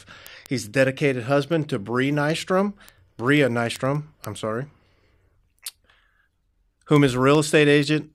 He's a dedicated husband to Bree Nystrom, Bria Nystrom, I'm sorry, whom is a real estate agent